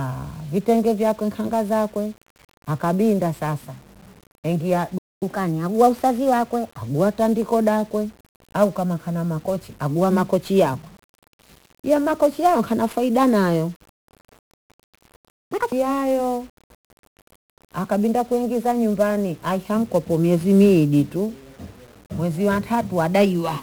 vitenge vyake khanga zakwe, akabinda sasa engia dukani agua usazi wakwe agua tandiko dakwe, au kana nkana makochi agua makochi yakwe, ya makochi kana faida nayo makochi hayo akabinda kuingiza nyumbani ahia mkopo miezi miili tu, mwezi wa ntatu adaiwa